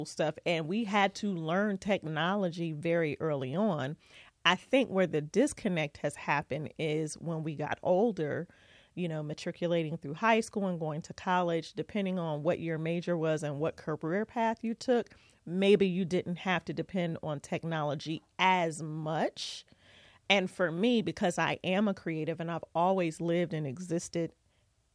stuff, and we had to learn technology very early on. I think where the disconnect has happened is when we got older, you know, matriculating through high school and going to college, depending on what your major was and what career path you took, maybe you didn't have to depend on technology as much. And for me, because I am a creative and I've always lived and existed